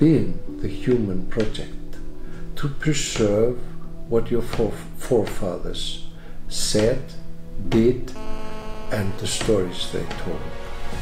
been the human project to preserve what your forefathers said, did, and the stories they told.